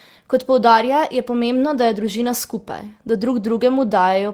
Kot poudarja, je pomembno, da je družina skupaj, da drug drugemu dajejo